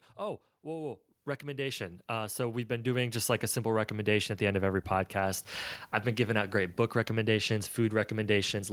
Oh, whoa, whoa. Recommendation. Uh, so we've been doing just like a simple recommendation at the end of every podcast. I've been giving out great book recommendations, food recommendations.